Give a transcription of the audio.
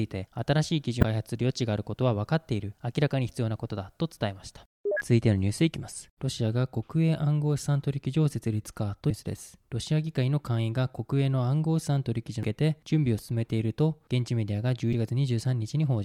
いて、新しい基準開発する余地があることは分かっている。明らかに必要なことだと伝えました。続いてのニュースいきます。ロシアが国営暗号資産取引所を設立かとースです。ロシア議会の会員が国営の暗号資産取引所けて準備を進めていると現地メディアが11月23日に報じ